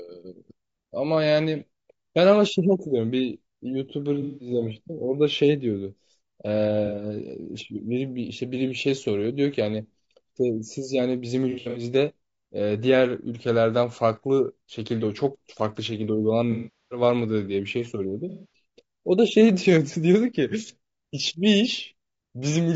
ama yani ben ama şey hatırlıyorum. Bir YouTuber izlemiştim. Orada şey diyordu. Ee, işte biri, bir, işte biri bir şey soruyor. Diyor ki yani işte siz yani bizim ülkemizde e, diğer ülkelerden farklı şekilde çok farklı şekilde uygulanan var mıdır diye bir şey soruyordu. O da şey diyordu, diyordu ki hiçbir iş bizim